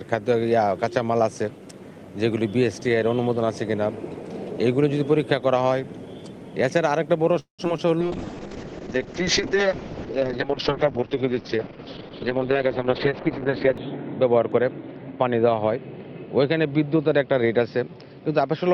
খাদ্য ইয়া কাঁচামাল আছে যেগুলি বিএসটিআইয়ের অনুমোদন আছে কিনা এইগুলো যদি পরীক্ষা করা হয় এছাড়া আরেকটা বড় সমস্যা হলো যে কৃষিতে যেমন সরকার ভর্তুকি দিচ্ছে যেমন দেখা গেছে আমরা সেচ কৃষিতে সেচ ব্যবহার করে পানি দেওয়া হয় ওইখানে বিদ্যুতের একটা রেট আছে কিন্তু আসলে